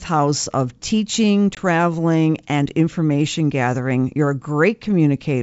house of teaching, traveling, and information gathering. You're a great communicator.